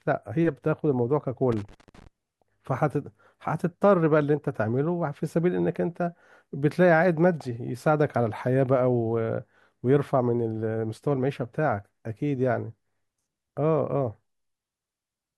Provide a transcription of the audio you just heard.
لا هي بتاخد الموضوع ككل فهتض... هتضطر بقى اللي انت تعمله في سبيل انك انت بتلاقي عائد مادي يساعدك على الحياة بقى و... ويرفع من ال- مستوى المعيشة بتاعك اكيد يعني اه اه